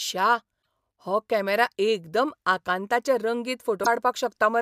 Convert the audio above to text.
श्या, हो कॅमेरा एकदम आकांताचे रंगीत फोटे काडपाक शकता